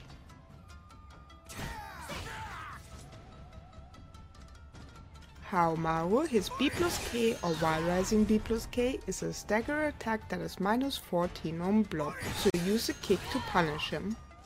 Haohmaru, his B plus K or while rising B plus K is a stagger attack that is minus 14 on block, so use a kick to punish him.